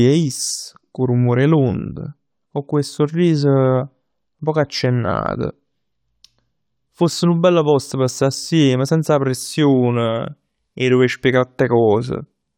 ij e iss, cu 'o rumore 'e l'onde. Con quel sorriso nu poc accennato. Foss nu bellu post p' sta assiem, senza pression 'e dovè spiega tutt cose.